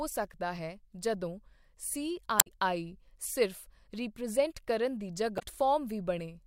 ਸਕਦਾ ਹੈ ਜਦੋਂ ਸੀਆਈਆਈ ਸਿਰਫ ਰਿਪ੍ਰਜ਼ੈਂਟ ਕਰਨ ਦੀ ਜਗ੍ਹਾ ਪਲੈਟਫਾਰਮ ਵੀ ਬਣੇ